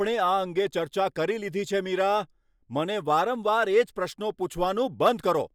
આ અંગે ચર્ચા કરી લીધી છે મીરા! મને વારંવાર એ જ પ્રશ્નો પૂછવાનું બંધ કરો.